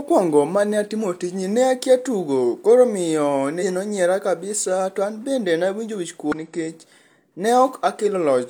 mokwongo mane atimo tijni ne akia tugo koro omiyo ne ne onyiera kabisa to an bende nawinjo wichkuot nikech ne ok akelo loch